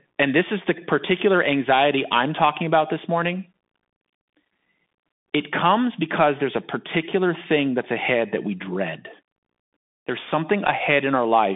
and this is the particular anxiety I'm talking about this morning. It comes because there's a particular thing that's ahead that we dread. There's something ahead in our life,